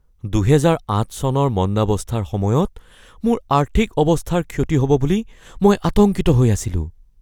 ২০০৮ চনৰ মন্দাৱস্থাৰ সময়ত মোৰ আৰ্থিক অৱস্থাৰ ক্ষতি হ’ব বুলি মই আতংকিত হৈ আছিলোঁ।